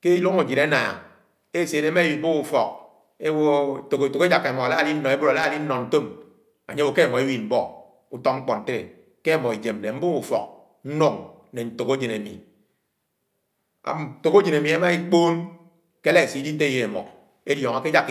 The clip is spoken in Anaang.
ajid añnang ese edé emáwo ibób úfók ewo etók etok ejaha mmo alalino ebób alalino ñtóm anye awo ke emọ ìwìhi ibo ufo ñkpo ntele ke imo ijem re mbób úfok nlúng nè ntok ajem ami. Ntok ajen ami ema ekpõon elasi ile itéyé emọ eliongo ke ejoka